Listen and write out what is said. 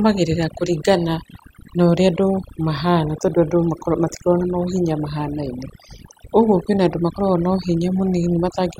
Marũmagĩrĩra kũringana norĩa andũ mahana tondũ andũ mako, matikoragwo na mohinya mahanaine. Ũgwo kwĩna andũ makoragwo nohinya mũnini matangĩhota